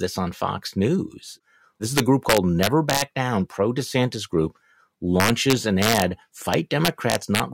this on Fox News. This is a group called Never Back Down, pro DeSantis group, launches an ad, fight Democrats, not